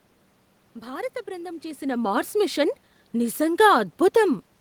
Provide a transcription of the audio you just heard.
భారత బృందం చేసిన మార్స్ మిషన్ నిజంగా అద్భుతం!